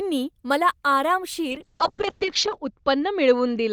मला आरामशीर अप्रत्यक्ष उत्पन्न मिळवून दिलंय.